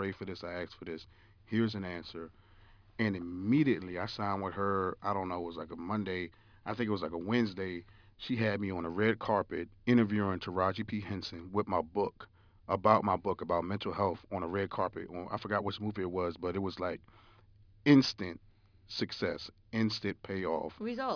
prayed for this, I asked for this. Here's an answer." And immediately I signed with her, I don't know, it was like a Monday. I think it was like a Wednesday, she had me on a red carpet interviewing Taraji P. Henson with my book about my book about mental health on a red carpet. I forgot which movie it was, but it was like instant success, instant payoff. Results.